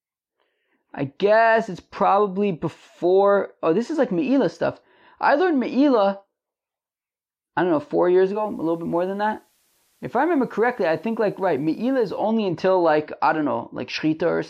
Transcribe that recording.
I guess it's probably before, oh, this is like me'ila stuff. I learned me'ila, I don't know, four years ago, a little bit more than that. If I remember correctly, I think like right, Me'ila is only until like I don't know, like Shrita or